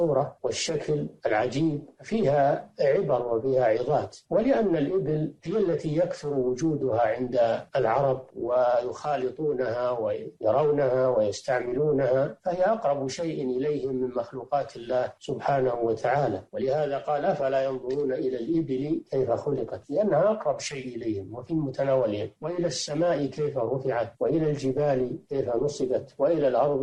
الصورة والشكل العجيب فيها عبر وفيها عظات ولأن الإبل هي التي يكثر وجودها عند العرب ويخالطونها ويرونها ويستعملونها فهي أقرب شيء إليهم من مخلوقات الله سبحانه وتعالى ولهذا قال أفلا ينظرون إلى الإبل كيف خلقت لأنها أقرب شيء إليهم وفي متناولهم وإلى السماء كيف رفعت وإلى الجبال كيف نصبت وإلى الأرض